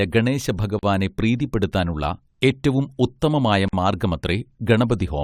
ഗണേശഭഗവാനെ പ്രീതിപ്പെടുത്താനുള്ള ഏറ്റവും ഉത്തമമായ മാർഗ്ഗമത്രേ ഗണപതിഹോമം